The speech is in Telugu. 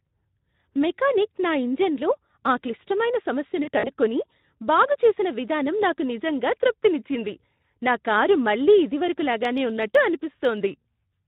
మెకానిక్ నా ఇంజిన్లో ఆ క్లిష్టమైన సమస్యను కనుక్కుని, బాగుచేసిన విధానం నాకు నిజంగా తృప్తినిచ్చింది, నా కారు మళ్లీ ఇదివరకు లాగానే ఉన్నట్టు అనిపిస్తుంది.